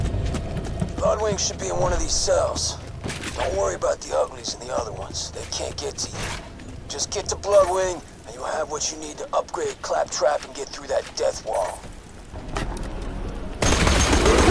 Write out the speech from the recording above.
Wing should be in one of these cells. Don't worry about the uglies and the other ones. They can't get to you. Just get to Bloodwing, and you'll have what you need to upgrade Claptrap and get through that death wall.